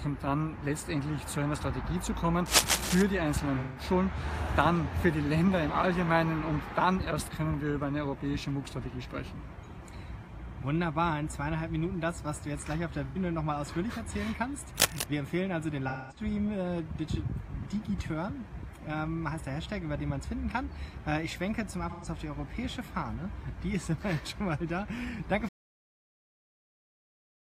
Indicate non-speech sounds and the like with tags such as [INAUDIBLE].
um dann letztendlich zu einer Strategie zu kommen für die einzelnen Hochschulen, dann für die Länder im Allgemeinen und dann erst können wir über eine europäische MOOC-Strategie sprechen. Wunderbar, in zweieinhalb Minuten das, was du jetzt gleich auf der Bühne nochmal ausführlich erzählen kannst. Wir empfehlen also den Livestream äh, Digiturn, ähm, heißt der Hashtag, über den man es finden kann. Äh, ich schwenke zum Abschluss auf die europäische Fahne. Die ist [LAUGHS] immerhin schon mal da. Danke